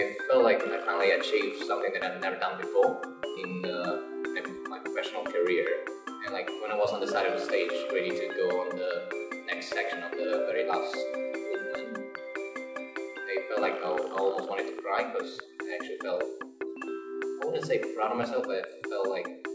I felt like I finally achieved something that I've never done before in uh, my professional career. And like when I was on the side of the stage, ready to go on the next section of the very last movement, I felt like I, almost wanted to cry because I actually felt I wouldn't say proud of myself, but I felt like